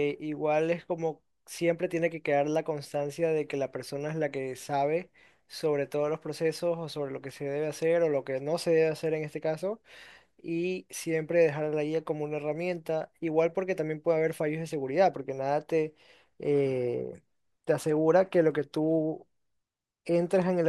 igual es como siempre tiene que quedar la constancia de que la persona es la que sabe sobre todos los procesos o sobre lo que se debe hacer o lo que no se debe hacer en este caso y siempre dejar a la guía como una herramienta, igual porque también puede haber fallos de seguridad, porque nada te, eh, te asegura que lo que tú entras en la